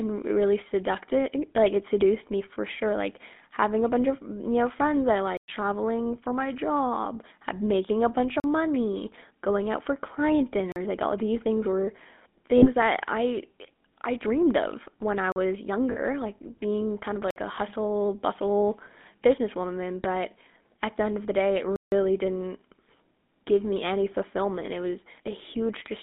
and really seductive like it seduced me for sure like having a bunch of you know friends i like traveling for my job making a bunch of money going out for client dinners like all these things were things that i i dreamed of when i was younger like being kind of like a hustle bustle businesswoman but at the end of the day it really didn't give me any fulfillment. It was a huge